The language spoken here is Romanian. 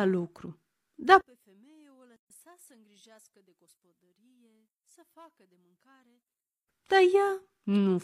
lucru, dar pe femeie o lăsa să îngrijească de gospodărie, să facă de mâncare, dar ea nu